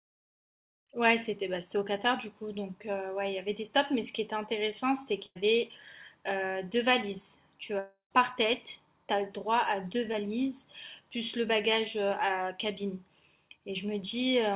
Ouais, c'était bah, c'était au Qatar, du coup. Donc, euh, ouais, il y avait des stops. Mais ce qui était intéressant, c'était qu'il y avait euh, deux valises. Tu vois, par tête, tu as le droit à deux valises, plus le bagage euh, à cabine. Et je me dis, euh,